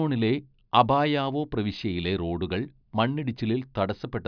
ലുസോണിലെ അപായാവോ പ്രവിശ്യയിലെ റോഡുകൾ മണ്ണിടിച്ചിലിൽ തടസ്സപ്പെട്ടതായി